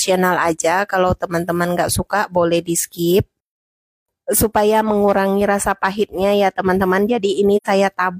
opsional aja, kalau teman-teman nggak suka boleh di skip supaya mengurangi rasa pahitnya ya teman-teman. Jadi ini saya tabur